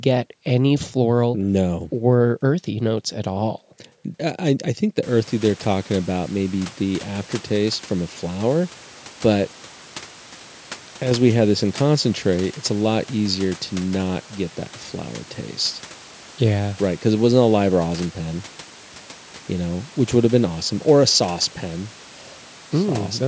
get any floral no. or earthy notes at all. I, I think the earthy they're talking about maybe the aftertaste from a flower, but as we have this in concentrate, it's a lot easier to not get that flower taste. Yeah. Right. Because it wasn't a live rosin pen, you know, which would have been awesome, or a sauce pen. Mm, sauce. Those